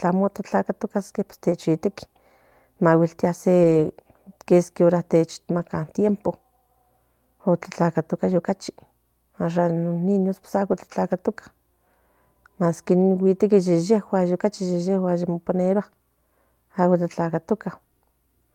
amo tlatlatoca pues ye guitequi kieski ora techamaca tiempo o tlacatoca ahora in niños amo tlatlatoca in macati in sheshejua in maca aguel tlacatoca